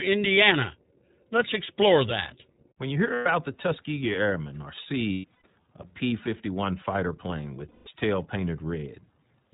Indiana. Let's explore that. When you hear about the Tuskegee Airmen, or see a P 51 fighter plane with tail painted red,